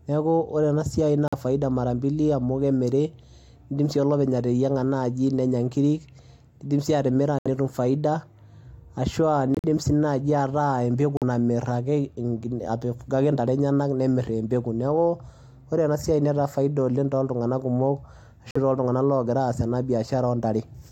neaku ore enasiai naa faida mara mbili amu kemiri neidim sii olopeny ateyieng'a naji nenya nkiri neidim sii atimira netum [cs[faida ashuu [aa] neidim sii naji ataa embeku namirr ake aifuga ake ntare enyenak nemirr eembeku neakuu ore ena siai netaa faida oleng' toltunganak kumok ashu toltunganak logira aas ena biashara oontare.